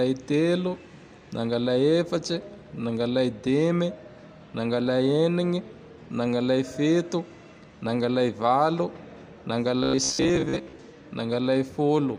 telo, nangalay efatse, nangalay dimy, nangalay enigne, nangalay fito, nangalay valo, nangaly sivy, nangalay folo.